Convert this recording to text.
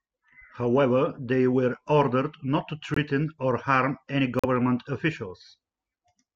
However, they were ordered not to threaten or harm any government officials.